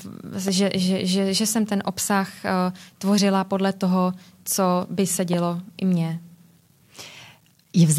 že, že, že, že jsem ten obsah uh, tvořila podle toho, co by se dělo i mně. Je v